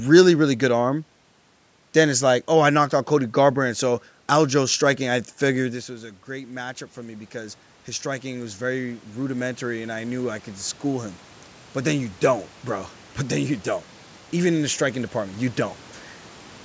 really, really good arm, then it's like, oh, I knocked out Cody Garbrandt, so Aljo's striking, I figured this was a great matchup for me because his striking was very rudimentary and I knew I could school him. But then you don't, bro. But then you don't even in the striking department. You don't.